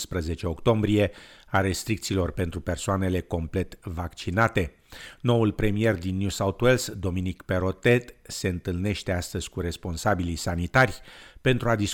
11 octombrie a restricțiilor pentru persoanele complet vaccinate. Noul premier din New South Wales, Dominic Perotet, se întâlnește astăzi cu responsabilii sanitari pentru a